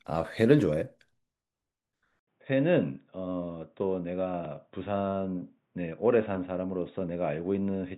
아, 회를 좋아해? 회는 어, 또 내가 부산에 오래 산 사람으로서 내가 알고 있는